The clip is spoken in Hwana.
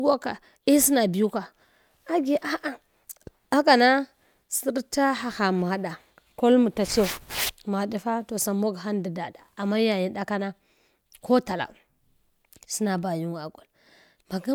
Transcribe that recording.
ka eh sna biw ka agi a’ah aka na sarta haha maɗa kol inta che maɗfa toh sa moghang nda daɗa amma yaying ɗakana ko tala sna bayingwa akwa maga